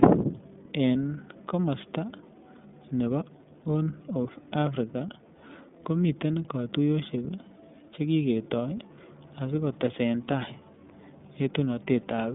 En komosto nebo Horn of Africa komiten kotuyoshek chekiketo asikotestai yetunotetab